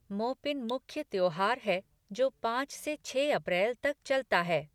मोपिन मुख्य त्योहार है जो पाँच से छः अप्रैल तक चलता है।